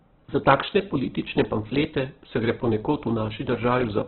'Za takšne politične pamflete se gre ponekod v naši državi v